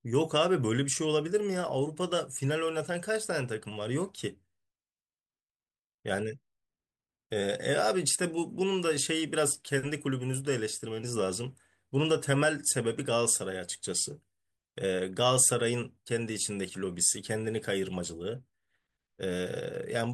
yok abi böyle bir şey olabilir mi ya? Avrupa'da final oynatan kaç tane takım var? Yok ki. Yani e, e abi işte bu bunun da şeyi biraz kendi kulübünüzü de eleştirmeniz lazım. Bunun da temel sebebi Galatasaray açıkçası. E, Galatasaray'ın kendi içindeki lobisi, kendini kayırmacılığı. Ee, yani